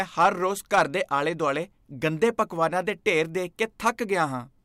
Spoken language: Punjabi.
ਹਰ ਰੋਜ਼ ਘਰ ਦੇ ਆਲੇ ਦੁਆਲੇ ਗੰਦੇ ਪਕਵਾਨਾਂ ਦੇ ਢੇਰ ਦੇਖ ਕੇ ਥੱਕ ਗਿਆ ਹਾਂ